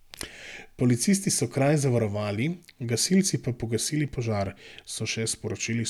Policisti so kraj zavarovali, gasilci pa pogasili požar, so še sporočili